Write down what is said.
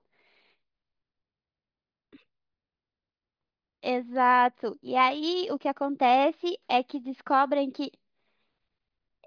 Exato. E aí, o que acontece é que descobrem que.